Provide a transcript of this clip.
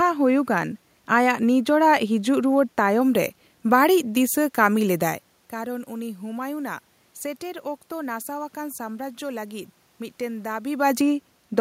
ᱡᱟᱦᱟᱸᱦᱩᱭᱩᱜᱟᱱ, ᱟᱭᱟᱜ ᱱᱤᱡᱚᱲᱟᱜ ᱦᱤᱡᱩᱜ ᱨᱩᱭᱟᱹᱲ ᱛᱟᱭᱚᱢ ᱨᱮ ᱵᱟᱹᱲᱤᱡ ᱫᱤᱥᱟᱹ ᱠᱟᱹᱢᱤ ᱞᱮᱫᱟᱭ ᱠᱟᱨᱚᱱ ᱩᱱᱤ ᱦᱩᱢᱟᱭᱩᱱ ᱟᱜ ᱥᱮᱴᱮᱨ ᱚᱠᱛᱚ ᱱᱟᱥᱟᱣᱟᱠᱟᱱ ᱥᱟᱢᱢᱨᱟᱡᱽᱡᱚ ᱞᱟᱹᱜᱤᱫ ᱢᱤᱫᱴᱮᱱ ᱫᱟᱹᱵᱤ ᱵᱟᱡᱤ